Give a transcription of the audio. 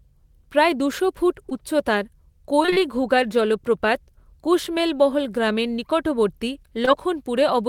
প্রায় দুশো ফুট উচ্চতার কৈলিঘুগার জলপ্রপাত, কুশমেলবহল গ্রামের নিকটবর্তী লখনপুরে